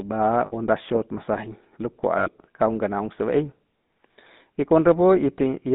nguba o nda xi'iut masajaiñ lukual kaunk nganaung se vaeiñ y kon rapu y ti y